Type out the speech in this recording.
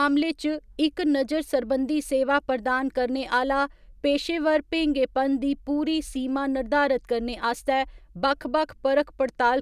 मामले च, इक नजर सरबंधी सेवा प्रदान करने आह्‌‌‌ला पेशेवर भेंगेपन दी पूरी सीमा निर्धारत करने आस्तै बक्ख बक्ख परख पड़ताल